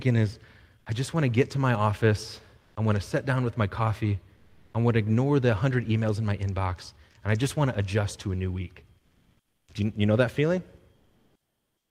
is, I just want to get to my office, I want to sit down with my coffee, I want to ignore the 100 emails in my inbox, and I just want to adjust to a new week. Do you, you know that feeling?